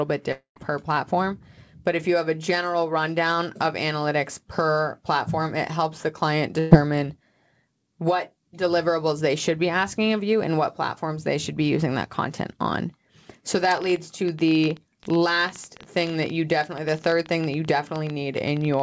bit per platform. But if you have a general rundown of analytics per platform, it helps the client determine what deliverables they should be asking of you and what platforms they should be using that content on. So that leads to the last thing that you definitely, the third thing that you definitely need in your